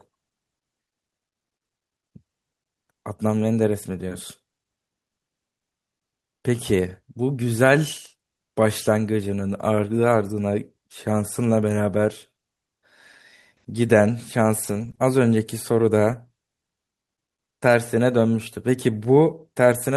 Adnan Menderes mi diyorsun? Peki bu güzel başlangıcının ardı ardına şansınla beraber giden şansın az önceki soruda tersine dönmüştü. Peki bu tersine